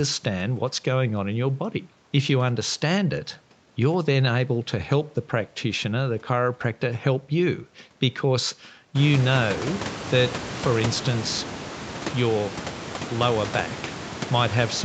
understand what's going on in your body. If you understand it, you're then able to help the practitioner, the chiropractor, help you because you know that, for instance, your lower back might have some